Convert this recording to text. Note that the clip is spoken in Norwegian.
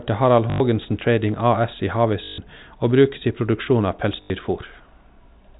Harald Haagensen Trading AS i Havøysund, og brukes i produksjon av pelsdyrfr.